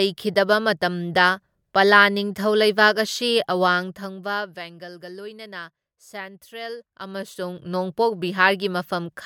ꯂꯩꯈꯤꯗꯕ ꯃꯇꯝꯗ ꯄꯂ ꯅꯤꯡꯊꯧ ꯂꯩꯕꯥꯛ ꯑꯁꯤ ꯑꯋꯥꯡ ꯊꯪꯕ ꯕꯦꯡꯒꯜꯒ ꯂꯣꯏꯅꯅ ꯁꯦꯟꯇ꯭ꯔꯦꯜ ꯑꯃꯁꯨꯡ ꯅꯣꯡꯄꯣꯛ ꯕꯤꯍꯥꯔꯒꯤ ꯃꯐꯝ